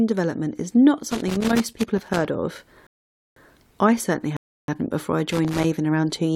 development is not something most people have heard of, I certainly hadn't before I joined Mayvin around two